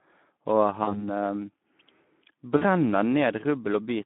Og han brenner ned rubbel og bit.